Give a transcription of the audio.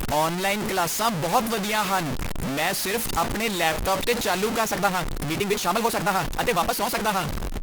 online ਕਲਾਸਾਂ ਬਹੁਤ ਵਧੀਆ ਹਨ ਮੈਂ ਸਿਰਫ਼ ਆਪਣੇ ਲੈਪਟਾਪ 'ਤੇ ਚਾਲੂ ਕਰ ਸਕਦਾ ਹਾਂ, ਮੀਟਿੰਗ ਵਿੱਚ ਸ਼ਾਮਲ ਹੋ ਸਕਦਾ ਹਾਂ ਅਤੇ ਵਾਪਸ ਸੌਂ ਸਕਦਾ ਹਾਂ